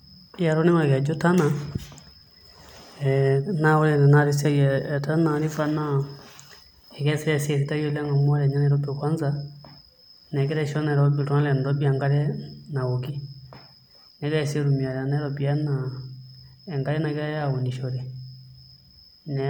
Ee atoning'o orkeju Tana naa ore tanakata esiai e Tana naa ekeesita esiai sidai amu ore ninye Nairobi kwanza egira aisho iltung'anak le Nairobi enkare naoki negirai sii aitumia te Nairobi enaa enkare nagirai aunishore, neeku